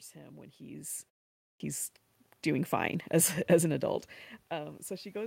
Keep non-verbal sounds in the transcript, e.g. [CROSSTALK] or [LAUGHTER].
him when he's he's doing fine [LAUGHS] as as an adult. Um, so she goes